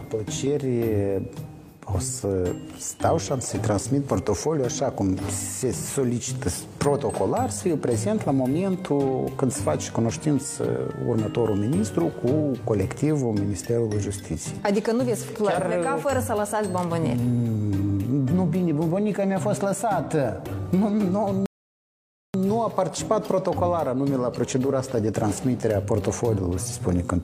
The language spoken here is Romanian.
plăcere o să stau și am să-i transmit portofoliu, așa cum se solicită protocolar să fiu prezent la momentul când se face cunoștință următorul ministru cu colectivul Ministerului Justiției. Adică nu veți pleca fără să lăsați bombonieri? Mm, nu bine, bunica mi-a fost lăsată. Nu, nu, nu a participat protocolar anume la procedura asta de transmitere a portofoliului, se spune, către